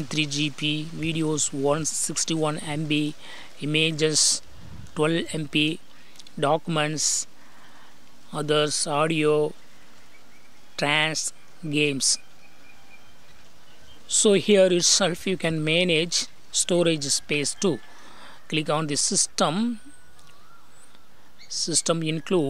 GB videos 161 MB images 12 MB documents others audio trans games so here itself you can manage storage space too click on the system system